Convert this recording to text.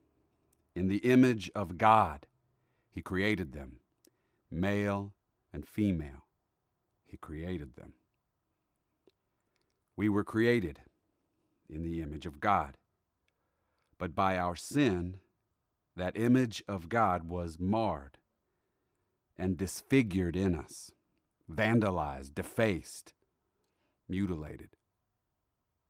In the image of God, he created them, male and female. He created them. We were created in the image of God. But by our sin, that image of God was marred and disfigured in us, vandalized, defaced, mutilated.